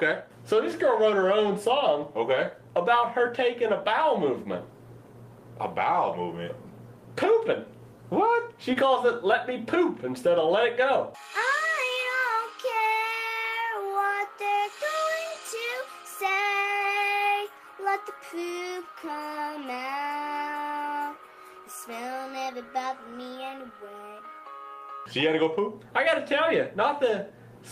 Okay. So this girl wrote her own song. Okay. About her taking a bowel movement. A bowel movement? Pooping. What? She calls it Let Me Poop instead of Let It Go. I don't care what they let the poop come out. me anyway. So you gotta go poop? I gotta tell you, not the